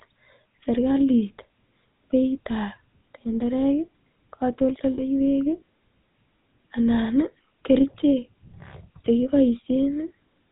sirkalit betab tetenderek ak anan kerichek chekiboisien